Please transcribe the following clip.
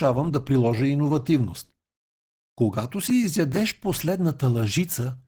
Решавам да приложа иновативност. Когато си изядеш последната лъжица,